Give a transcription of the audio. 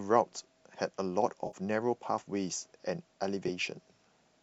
route had a lot of narrow pathways and elevation